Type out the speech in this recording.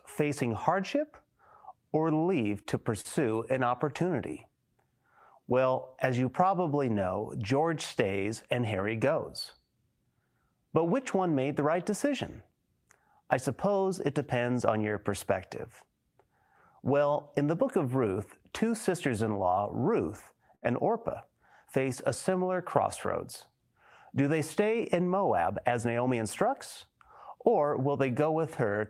facing hardship or leave to pursue an opportunity? Well, as you probably know, George stays and Harry goes. But which one made the right decision? I suppose it depends on your perspective. Well, in the book of Ruth, two sisters in law, Ruth and Orpah, face a similar crossroads. Do they stay in Moab as Naomi instructs, or will they go with her